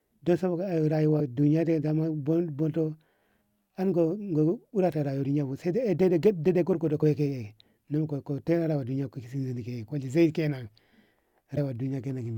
don saboda rayuwa rama binye de dama bunto sai ko ey daidai ko kawai rayuwa ma binye saiko ka ey daidai gorgodo ko ke'e nonko de rama binye binye